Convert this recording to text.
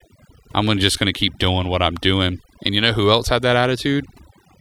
I'm just going to keep doing what I'm doing. And you know who else had that attitude?